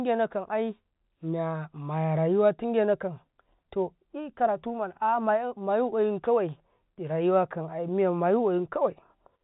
tingenakan ai miya ma rayuwa tingene ka to ikaratu kan mayan mayu ƙwayin kawai to rayuwai kan muemma magu ƙwayin kawai